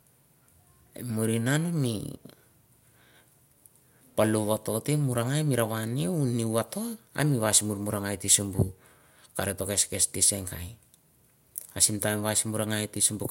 eh mur ngan mi polongot rakot in murgai mi ra va niu niu vatot an mura vas murungai ti simbu parate vas testi segai asim taim vas murungai et ti simbu